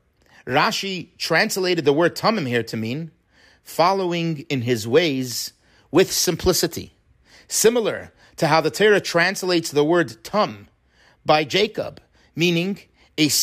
Rashi translated the word tamim here to mean following in his ways with simplicity. Similar to how the Torah translates the word tum by Jacob, meaning a